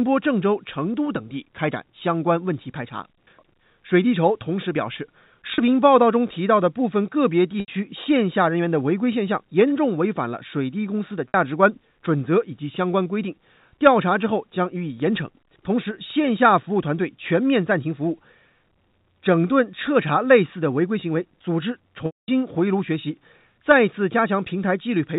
波、郑州、成都等地开展相关问题排查。水滴筹同时表示，视频报道中提到的部分个别地区线下人员的违规现象，严重违反了水滴公司的价值观、准则以及相关规定。调查之后将予以严惩，同时线下服务团队全面暂停服务，整顿彻查类似的违规行为，组织重新回炉学习，再次加强平台纪律培